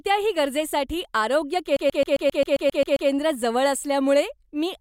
कोणत्याही गरजेसाठी आरोग्य केंद्र जवळ असल्यामुळे मी